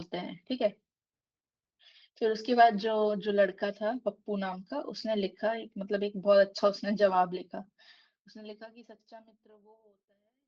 बोलते हैं ठीक है फिर उसके बाद जो जो लड़का था पप्पू नाम का उसने लिखा एक मतलब एक बहुत अच्छा उसने जवाब लिखा उसने लिखा कि सच्चा मित्र वो होता है